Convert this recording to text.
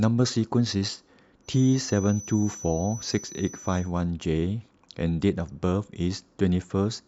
Number Sequence is T seven two four six eight five one J and date of birth is twenty first